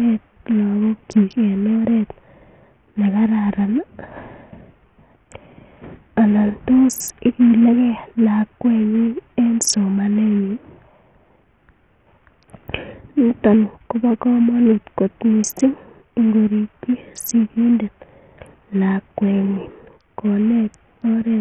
lagokyik en oreet nekararan ii alan tos igilegei lakwanyin en somanenyin, niton ko bo komonut kot missing ingorikyi sigindet lakwenyin, koneet oreet